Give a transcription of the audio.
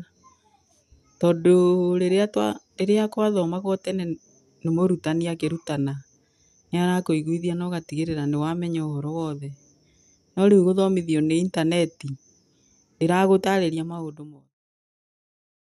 tondũ rĩrĩa rĩrĩa twa rĩrĩa gwathomagũo tene nĩ mũrutani akĩrutana, nĩarakũiguithia na agatigĩrĩra nĩwamenya ũhoro wothe, no rĩu gũthomithio nĩ intaneti ndĩragũtarĩria maũndũ mothe.